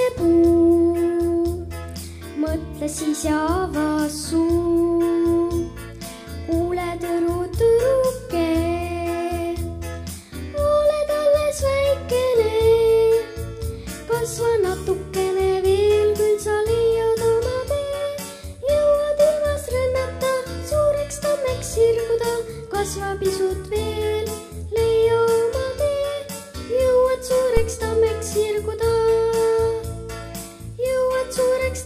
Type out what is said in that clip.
klassis ja avas suu. kuule tõru, tõruke, oled alles väikene, kasva natukene veel, küll sa leiad oma tee. jõuad ilmas rännata, suureks tammeks sirguda, kasva pisut veel, leia oma tee. jõuad suureks tammeks sirguda.